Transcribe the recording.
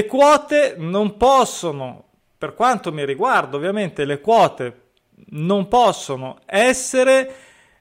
quote non possono, per quanto mi riguarda ovviamente, le quote non possono essere